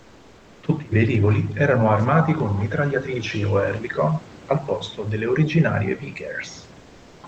Tutti i velivoli erano armati con mitragliatrici Oerlikon al posto delle originarie Vickers.